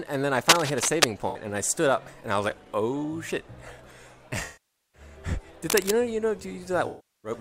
and then I finally hit a saving point, and I stood up, and I was like, oh shit, did that? You know, you know, you do that right,